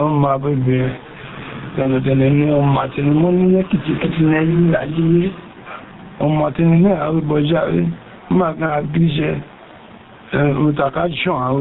onua biri ebiren tene ne, oma tene mọ ne kiti kiti ni eye ira eyi we, ọma tene ne ghan bojai we mo ma gin gidije urun ta jọn ghan